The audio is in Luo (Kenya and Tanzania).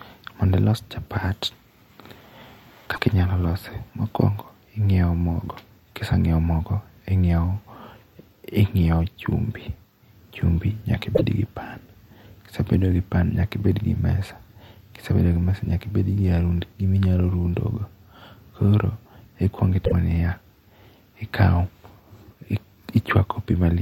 Mondo ilos chapat, kaka inyalo lose mokuongo ing'iewo mogo, kise ng'iewo mogo, kise ng'iewo mogo to ing'iewo chumbi. Chumbi nyaka ibed gi pan, kisebedo gi pan nyaka ibed gi mesa. Ka isebedo gi mesa nyaka ibed gi gima inyalo rundogo. Koro ikuongo itimo niya, ichuako pi